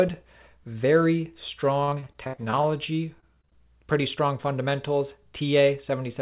very strong technology, pretty strong fundamentals, TA